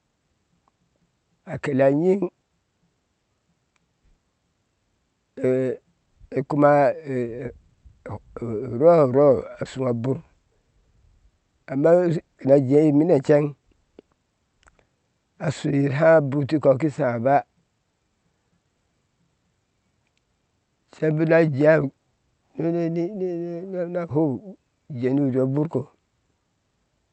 A kela nyiŋ ɛɛ kuma tɔ u rɔrɔ a shuŋɔ a bur amma shu na jei imine ceŋ a shuyir há buti kɔ ki shaba ceŋ buna jea minininini hou jee nu ri oburko